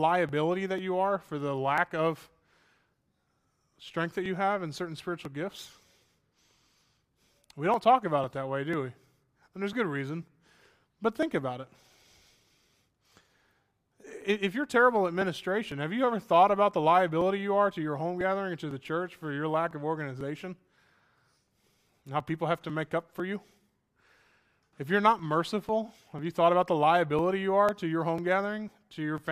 liability that you are for the lack of strength that you have in certain spiritual gifts? We don't talk about it that way, do we? And there's good reason. But think about it if you're terrible at have you ever thought about the liability you are to your home gathering and to the church for your lack of organization? And how people have to make up for you? If you're not merciful, have you thought about the liability you are to your home gathering, to your